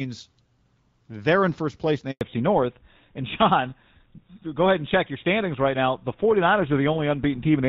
means they're in first place in AFC North. And Sean go ahead and check your standings right now. The 49ers are the only unbeaten team in